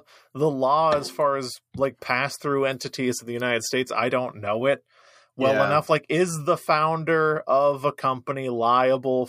the law as far as like pass through entities in the United States, I don't know it well yeah. enough. Like, is the founder of a company liable